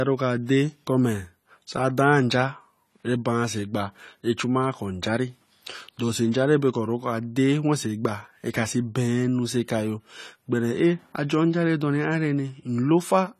rokade. ko sai nja ra ban sey egba e chuma kor njari dosee nja ra ka dei wen so egba ben anu so kaya.